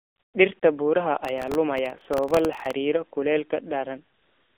Dhirta buuraha ayaa lumaya sababo la xiriira kuleylka daran.